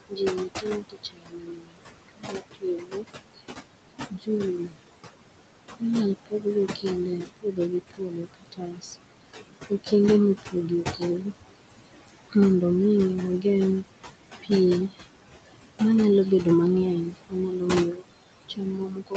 jii timo tich aina ni ka otiyo gi jwelni minyalo pog go kind pwotho gi pwotho kata e kenge mopogi opogi mondo omi wageng' pii manyalo bedo mang'eny manyalo miyo cham mamoko kaka